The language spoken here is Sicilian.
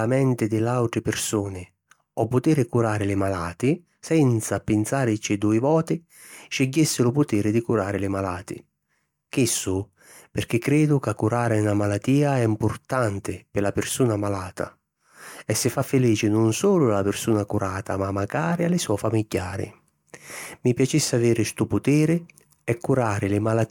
menti di l’àutri pirsuni o putiri curari li malatî, senza pinsàrici dui voti, scigghissi lu putiri di curari li malatî. Chissu pirchì cridu ca curari na malatìa è mpurtanti pi la pirsuna malata e si fa filici nun sulu a la pirsuna curata ma macari a li so famigghiari. Mi piacissi aviri stu putiri e curari li